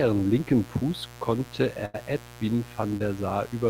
linken Fuß konnte er Edwin van der Sar